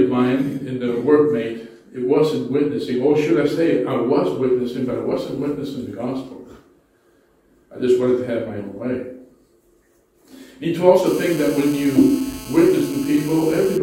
of mine and the workmate, it wasn't witnessing. Or should I say, I was witnessing, but I wasn't witnessing the gospel. I just wanted to have my own way. Need to also think that when you witness to people, everybody's